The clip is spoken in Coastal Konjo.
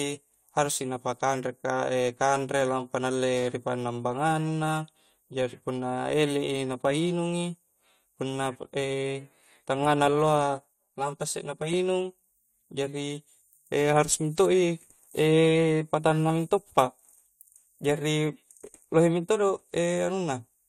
harus i na pakanre ka kanre lampa na alle ri pannambangang na jari punna eklek i na painung i punna tangnga na alloa lampa isse na painung jari harus mento i patanna mento' pa jari lohe mentodo anunna